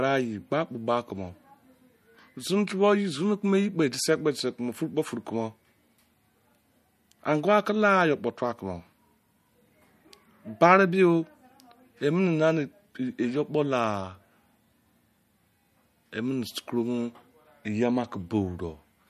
area ye gba komo zine tobo zine keme ye kpo edese kpo dese komo furu kpo furu komo ongu kela yo kpo tuwa komo bare be emu na ne iye kpo la emene serunw iyo ma ke bo do